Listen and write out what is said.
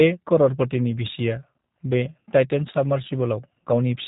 कर'रपटिनि बिसिआ बे टाइटेन साबमार्सिबोलआव गावनि